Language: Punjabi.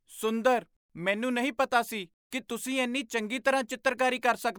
ਸੁੰਦਰ ! ਮੈਨੂੰ ਨਹੀਂ ਪਤਾ ਸੀ ਕਿ ਤੁਸੀਂ ਇੰਨੀ ਚੰਗੀ ਤਰ੍ਹਾਂ ਚਿੱਤਰਕਾਰੀ ਕਰ ਸਕਦੇ